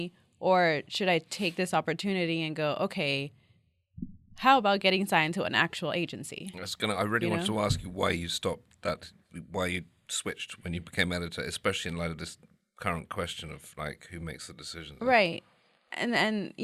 Or should I take this opportunity and go, okay, how about getting signed to an actual agency? I was gonna. I really you wanted know? to ask you why you stopped that, why you switched when you became editor, especially in light of this current question of like who makes the decisions. Right. And and you